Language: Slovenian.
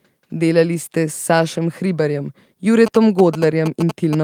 Delali ste s Sašem Hribarjem, Juretom Godlerjem in Tilnom